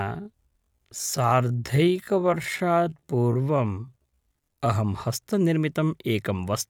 सार्द्धैकवर्षात् पूर्वम् अहं हस्तनिर्मितम् एकं